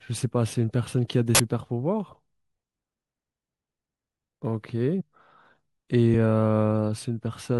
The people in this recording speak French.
je sais pas, c'est une personne qui a des super pouvoirs. Ok. Et euh, c'est une personne